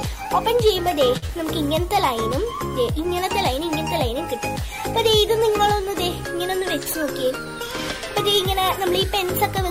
open ചെയ്യുമ്പോ ദേ നമുക്ക് ഇങ്ങനത്തെ ലൈനും ദേ ഇങ്ങനത്തെ ലൈൻ ഇങ്ങനത്തെ ലൈനും കിട്ടും അപ്പോൾ ദേ ഇത് നിങ്ങളൊന്ന് ദേ ഇങ്ങനെ ഒന്ന് വെച്ച് നോക്കിയേ അപ്പോൾ ദേ ഇങ്ങനെ നമ്മൾ ഈ പെൻസൊക്കെ